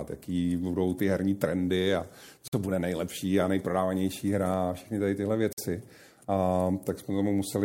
jaký budou ty herní trendy a co bude nejlepší a nejprodávanější hra a všechny tady tyhle věci. A tak jsme tomu museli